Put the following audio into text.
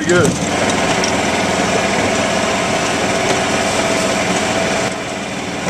good.